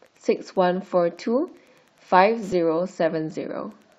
six one four two five Zero seven Zero